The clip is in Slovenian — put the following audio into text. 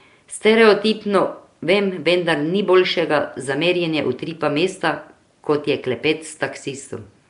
Stereotipno, vem, vendar ni boljšega za merjenje utripa mesta, kot je klepet s taksistom.